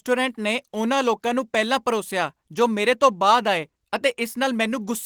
restaurant ਨੇ ਉਨ੍ਹਾਂ ਲੋਕਾਂ ਨੂੰ ਪਹਿਲਾਂ ਪਰੋਸਿਆ ਜੋ ਮੇਰੇ ਤੋਂ ਬਾਅਦ ਆਏ ਅਤੇ ਇਸ ਨਾਲ ਮੈਨੂੰ ਗੁੱਸਾ